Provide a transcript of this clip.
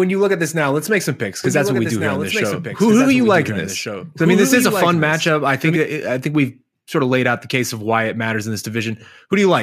when you look at this now, let's make some picks because that's what we do here on this show. Who who are you liking this? Because I mean, this is a fun matchup. I think I think we've sort of laid out the case of why it matters in this division. Who do you like?